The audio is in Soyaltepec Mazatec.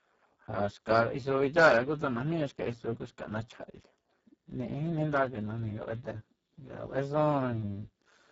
ja xka isu bicháre ku tsanga najmíña xka isu xka nachja ayi ni'ijí ninda kui najmíi nga b'ete nga b'esun ijin